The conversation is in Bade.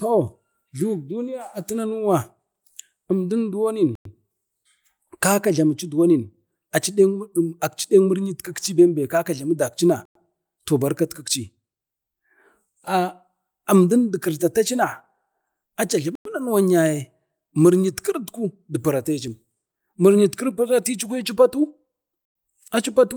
toh, jlawuk duniya atu nuwa nduwa kaka jlamu duwon akci net miryim kitci ben kaka jlawu dakci na barkat kikci. aa əmdin di kirtatacina aca ajlemi nanuwan yaye miriyimkiri dupanate cim, mir yrit kiri piratici kwaya aci patu aci patu